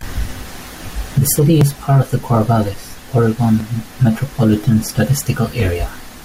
The city is part of the Corvallis, Oregon, Metropolitan Statistical Area.